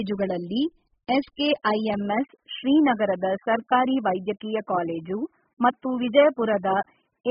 ಕಾಲೇಜುಗಳಲ್ಲಿ ಎಸ್‌ಕೆಐಎಂಎಸ್, ಶ್ರೀನಗರದ ಸರ್ಕಾರಿ ವೈದ್ಯಕೀಯ ಕಾಲೇಜು ಮತ್ತು ವಿಜಯಪುರದ